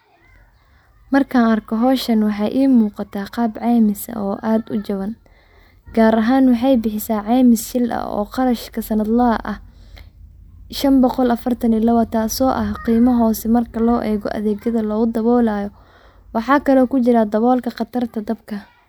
Markan arko howshan waxaa ii muqataa qab ceymis eh oo aad ujaban, gaar ahan waxay bixisaa ceymis shil ah oo qarashka sanadlaha ah shan boqol afartan iyo laba taaso ah qeyma hoose marka loo eego adeegyada lugu daboolayo. waxa kale oo kujiraa dabolka qatar dabka